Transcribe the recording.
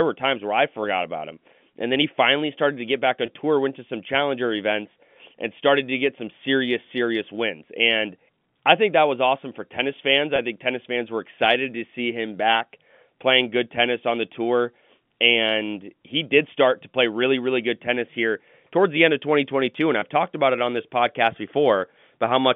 were times where I forgot about him. And then he finally started to get back on tour, went to some challenger events, and started to get some serious, serious wins. And I think that was awesome for tennis fans. I think tennis fans were excited to see him back playing good tennis on the tour. And he did start to play really, really good tennis here towards the end of 2022. And I've talked about it on this podcast before, but how much